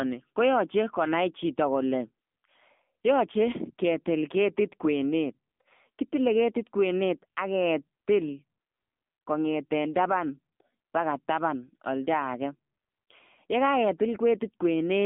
koyache konai chito kole yache ketil ketit kwenet. Kitile ketit kwenet aketil kong'eten taban mpaka taban olda age. Yekaketil ketit kwenet,